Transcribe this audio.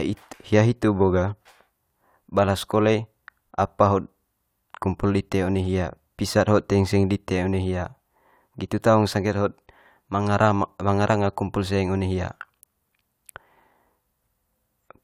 hia hitu bo ga balas kole apa hot kumpul dite one hia pisa'd hot teing seng dite one hia, nggitu taung sangge't hot manga manga ranga kumpul seng one hia.